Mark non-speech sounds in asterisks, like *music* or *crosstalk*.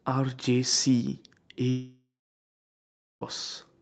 R J C *noise* A Aetos